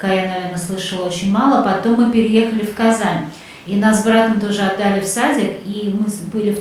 я, наверное, слышала очень мало. Потом мы переехали в Казань. И нас с братом тоже отдали в садик. И мы были в